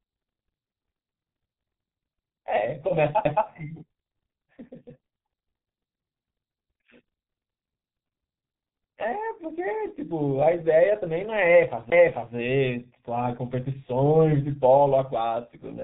É, começa assim. É, porque, tipo, a ideia também não é fazer, tipo, ah, competições de polo aquático, né?